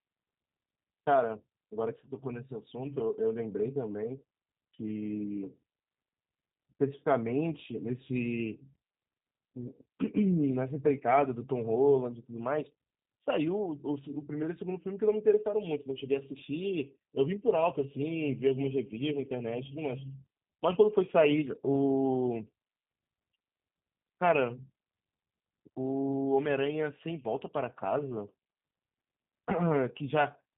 Cara, agora que você tocou nesse assunto, eu, eu lembrei também que, especificamente, nesse nessa empreitada do Tom Holland e tudo mais, saiu o, o- primeiro e o segundo filme que não me interessaram muito. Não cheguei a assistir. Eu vim por alto, assim, vi alguns reviews na internet e tudo mais. Mas quando foi sair o. Cara, o Homem-Aranha Sem Volta para Casa. que já